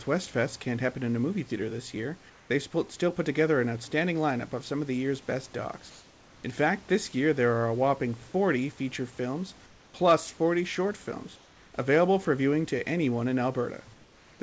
Northwest Fest can't happen in a movie theater this year, they've still put together an outstanding lineup of some of the year's best docs. In fact, this year there are a whopping 40 feature films plus 40 short films available for viewing to anyone in Alberta.